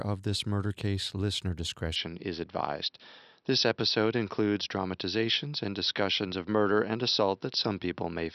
of this murder case, listener discretion is advised. This episode includes dramatizations and discussions of murder and assault that some people may